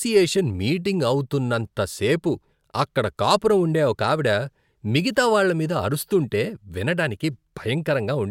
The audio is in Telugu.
అసోసియేషన్ మీటింగ్ అవుతున్నంతసేపు అక్కడ కాపురం ఉండే ఒకావిడ మిగతా వాళ్ళ మీద అరుస్తుంటే వినడానికి భయంకరంగా